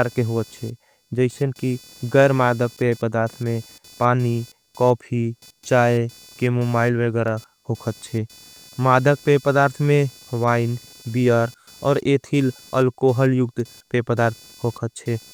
के हो अच्छे जैसेन की गर्मादक। पेपडार्त में पानी, कौफी, चाय, केमो माईल वे गर्र। होगाच्छे मादक पेपडार्त में वाइन बियर और एथिल। अलकोहल यूग्द पेपडार्त होगाच्छे